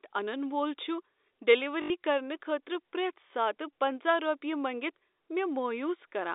انن وول چھ ڈلیوری کرنہٕ خٲطرٕ پرٮ۪تھ ساتہٕ پنَژہَ رۄپیہ مٔنگتھ مےٚ مویوٗس کران۔